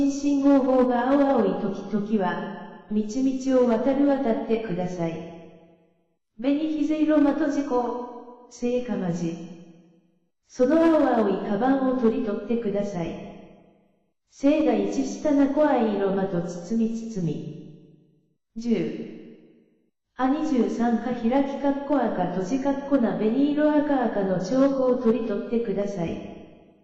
心身合合が青おい時々は、道ちを渡る渡ってください。目にひぜ色まとじこう、せいかまじ。その青青いカバンを取り取ってください。聖が一下なこあい色まと包み包み。十。あ二十三か開きかっこ赤閉じかっこな紅色赤赤の証拠を取り取ってください。